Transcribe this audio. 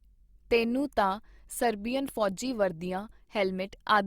ਤੈਨੂੰ ਤਾਂ ਸਰਬੀਅਨ ਫੌਜੀ ਵਰਦੀਆਂ, ਹੈਲਮੈਟ,